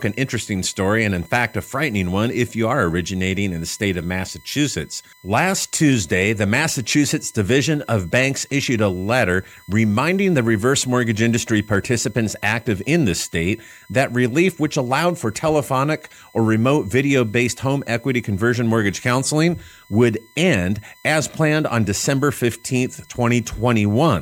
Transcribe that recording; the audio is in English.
an interesting story, and in fact, a frightening one if you are originating in the state of Massachusetts. Last Tuesday, the Massachusetts Division of Banks issued a letter reminding the reverse mortgage industry participants active in the state that relief which allowed for telephonic or remote video based home equity conversion mortgage counseling would end as planned on December 15th, 2021.